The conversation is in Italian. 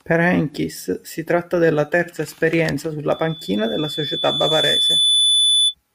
Per Heynckes si tratta della terza esperienza sulla panchina della società bavarese.